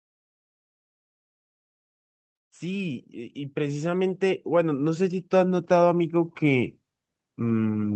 Sí, y y precisamente, bueno, no sé si tú has notado, amigo, que mm,